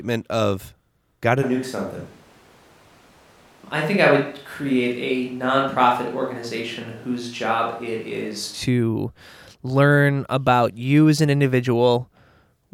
of got to nuke something. I think I would create a nonprofit organization whose job it is to learn about you as an individual,